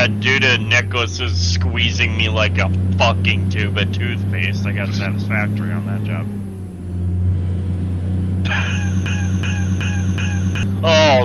due to necklaces squeezing me like a fucking tube of toothpaste, I got satisfactory on that God. Oh,